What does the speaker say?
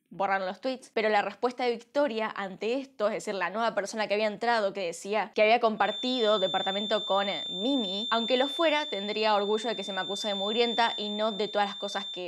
borraron los tweets, pero la respuesta de Victoria ante esto, es decir, la nueva persona que había entrado que decía que había compartido departamento con eh, Mimi, aunque lo fuera, tendría orgullo de que se me acuse de mugrienta y no de todas las cosas que